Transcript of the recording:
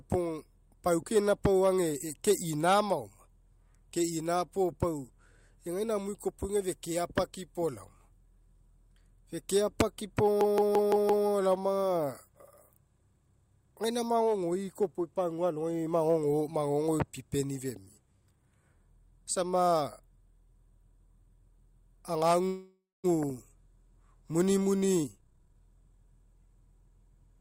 puo paukai ina pau ega keina maoma keina puo pau iegaina amui koa pau fekeapakipo iaoma, fekeapkipo laoma aga gaina magogo magogoipipeni femia. Gasama ogegu munimuni,